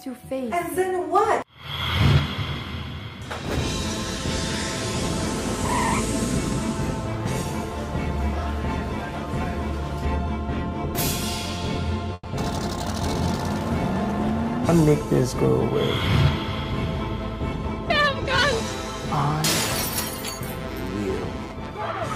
to face. And then what? and make this go away. guns! I will.